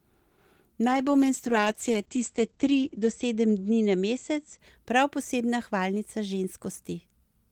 Naj bo menstruacija tiste tri do sedem dni na mesec prav posebna hvalnica ženskosti.